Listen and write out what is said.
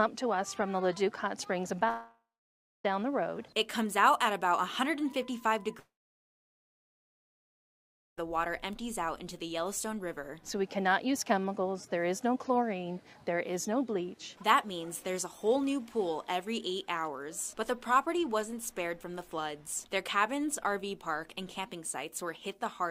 pumped to us from the LaDuke Hot Springs about down the road. It comes out at about 155 the water empties out into the Yellowstone River. So we cannot use chemicals, there is no chlorine, there is no bleach. That means there's a whole new pool every eight hours, but the property wasn't spared from the floods. Their cabins, RV park, and camping sites were hit the